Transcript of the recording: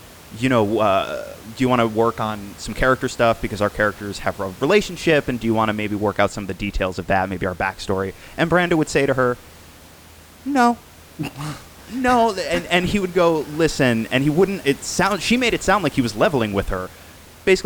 you know, uh, do you want to work on some character stuff because our characters have a relationship and do you want to maybe work out some of the details of that, maybe our backstory? And Brando would say to her, "No." no, and and he would go, "Listen." And he wouldn't it sound she made it sound like he was leveling with her, basically